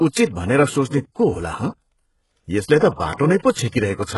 उचित भनेर सोच्ने को होला हँ? यसले त बाटो नै पो छेकिरहेको